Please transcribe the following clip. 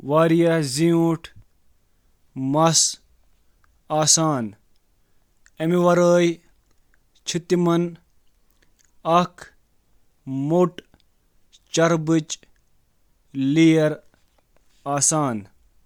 Guard hair تہٕ کھوکھلی مس۔